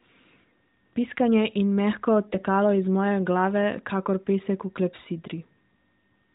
Piskanje je mehko odtekalo iz moje glave kakor pesek v klepsidri.